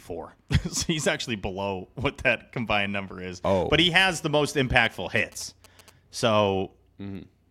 so he's actually below what that combined number is. Oh. But he has the most impactful hits. So mm-hmm.